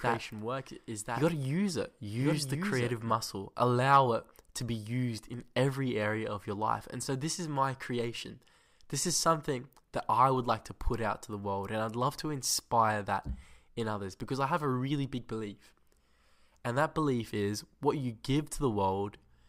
creation works is that you got to use it. Use the creative muscle. Allow it to be used in every area of your life. And so this is my creation. This is something that I would like to put out to the world and I'd love to inspire that in others because I have a really big belief. And that belief is what you give to the world,